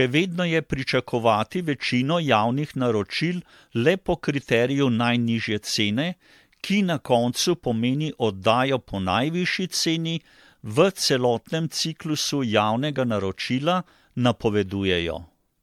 vedno je pričakovati večino javnih naročil le po kriteriju najnižje cene, ki na koncu pomeni oddajo po najvišji ceni v celotnem ciklusu javnega naročila, napovedujejo.